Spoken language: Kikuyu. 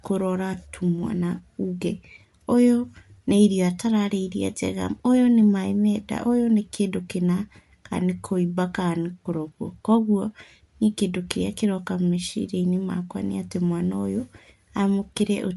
kũrora tu na uge, ũyũ nĩirio atarĩa njega, ũyũ nĩ maĩ menda, ũyũ nĩkĩndũ kĩna, kana nĩ kũimba kana nĩ kũrogwo, kũoguo niĩ kĩndũ kĩrĩa kĩroka meciria-inĩ makwa nĩ atĩ mwana ũyũ amũkĩre